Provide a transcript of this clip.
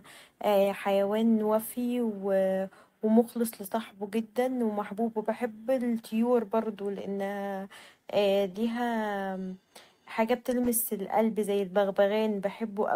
حيوان وافي و مخلص لصاحبه جدا ومحبوب و بحب الطيور برضو لان ليها حاجه بتلمس القلب زي البغبغان بحبه